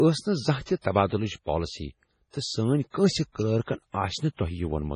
ٲس نہٕ زانہہ تہ تبادُلٕچ پالسی تہٕ سٲنۍ کٲنٛسہ کلرکن آسہ نہٕ تۄہہ یہِ وۄنمُت۔